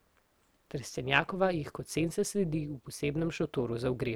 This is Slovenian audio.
Trstenjakova jih kot senca sledi v posebnem šotoru za